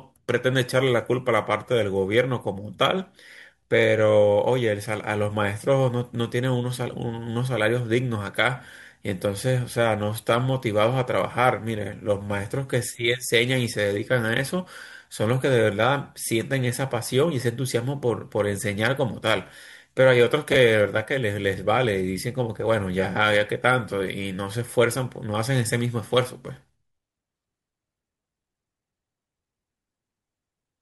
pretende echarle la culpa a la parte del gobierno como tal. Pero, oye, el sal- a los maestros no, no tienen unos, sal- un- unos salarios dignos acá. Y entonces, o sea, no están motivados a trabajar. Mire, los maestros que sí enseñan y se dedican a eso son los que de verdad sienten esa pasión y ese entusiasmo por, por enseñar como tal. Pero hay otros que de verdad que les, les vale y dicen como que, bueno, ya, ya que tanto, y no se esfuerzan, por- no hacen ese mismo esfuerzo, pues.